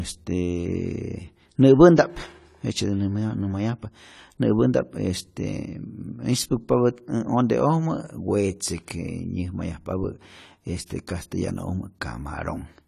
este nä'pänta'p jejtzyetä näjma näjmayajpa nä'pänta'p, est ispäkpatät äj onte'ojmä wetzek, ke nyäjmayajpapä este castellano'ojmä camarón